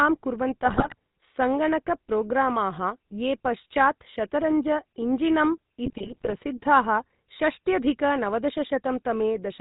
कुर्वन्तः सङ्गणकप्रोग्रामाः, ये पश्चात् शतरंज इञ्जिनम् इति प्रसिद्धाः, षष्ट्यधिक नवदशशतं तमे